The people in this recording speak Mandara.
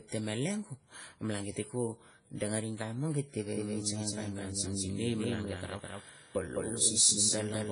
geteh melenoh, meh geteh cho dangereh gai moh, giteh gitsh geh gai malan similey malan, gitarey paloh shishi belaumoh nambaut